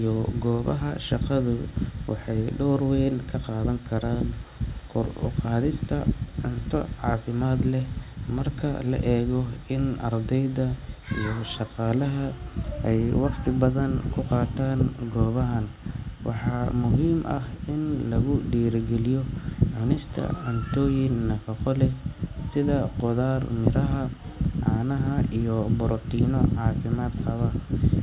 iyo goobaha shaqadu waxay door weyn ka qaadan karaan kor u qaadista cunto caafimaad leh. Marka la eego in ardayda iyo shaqaalaha ay waqti badan ku qaataan goobahan, waxaa muhiim ah in lagu dhiirrigeliyo cunista cuntooyin nafaqo leh sida khudaar, miraha, caanaha, iyo borotiinno caafimaad qaba.